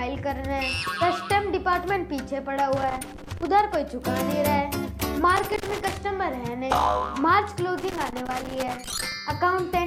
file करना है custom department पीछे पड़ा हुआ है उधर कोई चुका नहीं रहा है मार्केट में कस्टमर है नहीं मार्च क्लोजिंग आने वाली है अकाउंटेंट